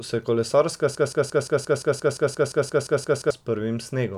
se kolesarska s prvim snegom.